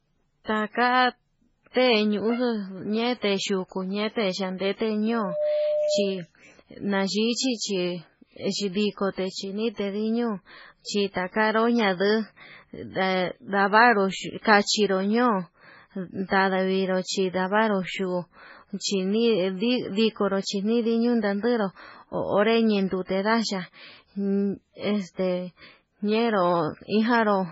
Teka teñuxu ñete xhuku ñete xhandete ño'o chi nayichi chí, chidikote ñitede tediño chitakaroña nduu ndavru kachinro ño'o, tadaviru chidavaru yuku chiñii did dikoro chinii ndichindu ñadero ho onre denunte yaxhia este ñenro ijanru,